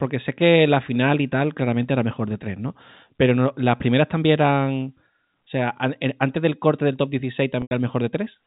porque sé que la final y tal claramente era mejor de tres, ¿no? Pero las primeras también eran... O sea, antes del corte del top 16 también era el mejor de tres.